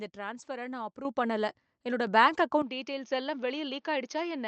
இந்த ட்ரான்ஸ்ஃபர நான் அப்ரூவ் பண்ணல. என்னோட பேங்க் அக்கவுண்ட் டீடெயில்ஸ் எல்லாம் வெளிய லீக் ஆயிடுச்சா என்ன?